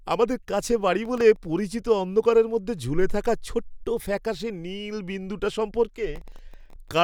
আমাদের কাছে বাড়ি বলে পরিচিত অন্ধকারের মধ্যে ঝুলে থাকা ছোট্ট ফ্যাকাশে নীল বিন্দুটা সম্পর্কে